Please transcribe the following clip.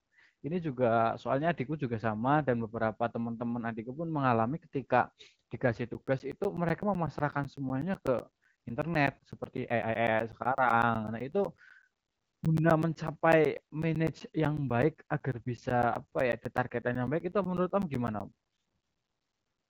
Ini juga soalnya adikku juga sama dan beberapa teman-teman adikku pun mengalami ketika dikasih tugas itu mereka memasrahkan semuanya ke internet seperti AI, AI sekarang. Nah, itu guna mencapai manage yang baik agar bisa apa ya, ada targetan yang baik itu menurut kamu gimana?